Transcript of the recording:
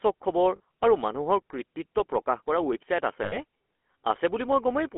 খবৰ আৰু মানুহৰ কৃতিত্ব প্ৰকাশ কৰা ৱেবছাইট আছেনে? আছে বুলি মই গমেই